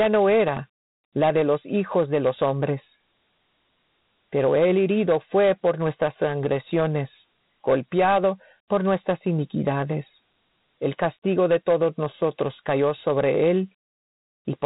ya no era la de los hijos de los hombres. Pero él herido fue por nuestras transgresiones, golpeado por nuestras iniquidades. El castigo de todos nosotros cayó sobre él, y por